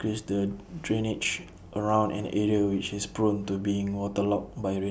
the drainage around an area which is prone to being waterlogged by